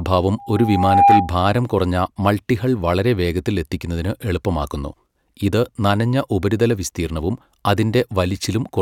അഭാവം ഒരു വിമാനത്തിൽ ഭാരം കുറഞ്ഞ മൾട്ടിഹൾ വളരെ വേഗത്തിൽ എത്തിക്കുന്നതിന് എളുപ്പമാക്കുന്നു, ഇത് നനഞ്ഞ ഉപരിതല വിസ്തീർണ്ണവും അതിന്റെ വലിച്ചിലും